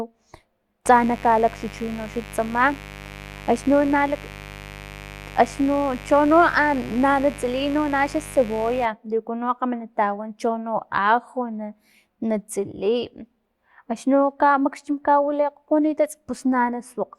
tsa nakalakchuchuy noxa ntsama axni no- na axni no chono amm na natsiliy na xa cebolla likuno kgama natawa chono ajo na natsiliy axni no kamakxtim kawilokgonitsa pus na nasuakgaya